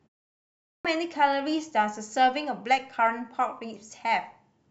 many calories does a serving of Blackcurrant Pork Ribs have